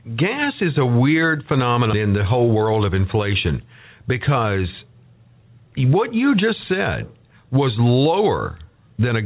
Gas is a weird phenomenon in the whole world of inflation because what you just said was lower than a